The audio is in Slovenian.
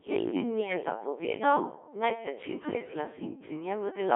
Kilvin mi je zapovedal, naj se čim prej zglasim pri njem v